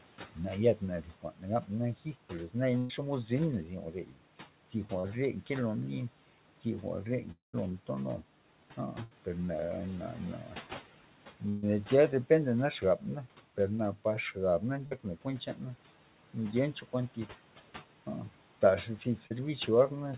na yanda thi jwa'n nak ijoles nayana xomod zina na jwa'reya thi jwa're nke lo lin thi jwa're lon tolon aa per na- na- na natya depende xomod nak xabmen per na par xabna ndyakna kuen chana njencho kuan thib aa taxa zi serbizyo akna